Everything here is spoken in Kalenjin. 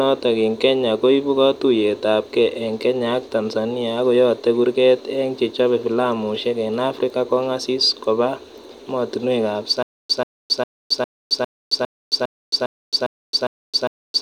nootok ing' kenya koibu katuiyetapge eng' kenya ak tanzania akoyate kurgeet eng' chechobe filamusiek eng' africa kong'asis kobaa emotunwek ap sang'